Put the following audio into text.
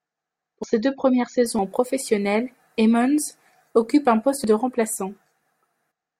Pour ses deux premières saisons en professionnel, Emmons occupe un poste de remplaçant.